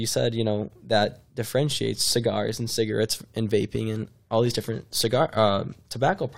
said, you know, that differentiates cigars and cigarettes and vaping and all these different cigar uh, tobacco